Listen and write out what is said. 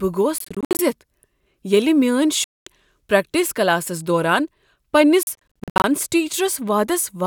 بہٕ گوس روزتھ ییٚلہ میٲنۍ پرٛکٹس کلاسس دوران پننس ڈانس ٹیچرس وادس